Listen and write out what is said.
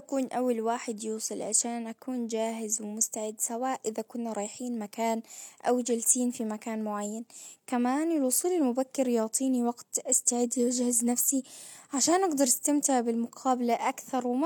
اكون اول واحد يوصل عشان اكون جاهز ومستعد سواء اذا كنا رايحين مكان او جالسين في مكان معين. كمان الوصول المبكر يعطيني وقت استعد وأجهز نفسي. عشان اقدر استمتع بالمقابلة اكثر